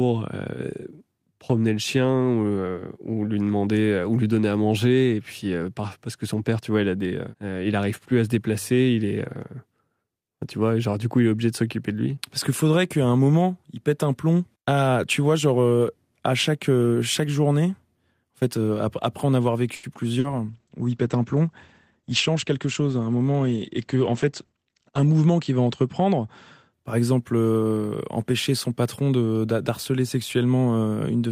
pour promener le chien ou, euh, lui demander euh, ou lui donner à manger et puis euh, parce que son père tu vois il a des il arrive plus à se déplacer il est tu vois genre du coup il est obligé de s'occuper de lui parce qu'il faudrait qu'à un moment il pète un plomb à tu vois genre à chaque chaque journée en fait après en avoir vécu plusieurs où il pète un plomb il change quelque chose à un moment et, et que en fait un mouvement qu'il va entreprendre par exemple, euh, empêcher son patron d'harceler sexuellement euh, une de